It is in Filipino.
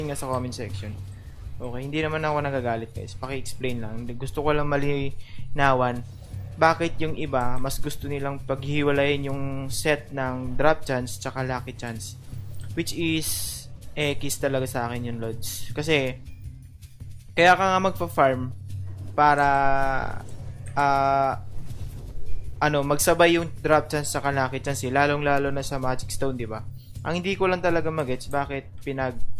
nga sa comment section. Okay, hindi naman ako nagagalit guys. Paki-explain lang. Gusto ko lang malinawan bakit yung iba mas gusto nilang paghihiwalayin yung set ng drop chance tsaka lucky chance. Which is eh, X talaga sa akin yung Lods. Kasi kaya ka nga magpa-farm para uh, ano, magsabay yung drop chance sa Kanaki chance eh, lalong-lalo na sa Magic Stone, 'di ba? Ang hindi ko lang talaga magets bakit pinag